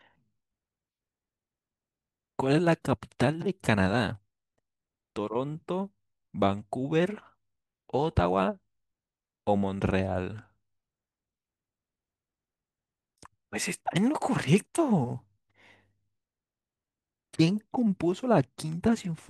¿Cuál es la capital de Canadá? ¿Toronto, Vancouver, Ottawa o Montreal? Pues está en lo correcto. ¿Quién compuso la Quinta